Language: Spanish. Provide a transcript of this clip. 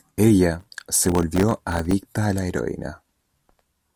ella se volvió adicta a la heroína.